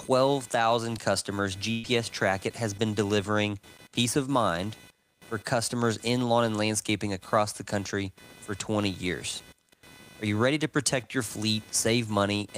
12,000 customers, GPS Track It has been delivering peace of mind for customers in lawn and landscaping across the country for 20 years. Are you ready to protect your fleet, save money,